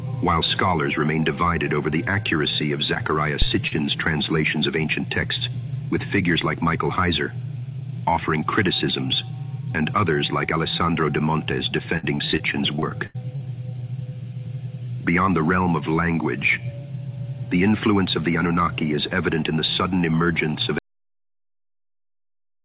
While scholars remain divided over the accuracy of Zecharia Sitchin's translations of ancient texts, with figures like Michael Heiser offering criticisms, and others like Alessandro Demontis defending Sitchin's work. Beyond the realm of language, the influence of the Anunnaki is evident in the sudden emergence of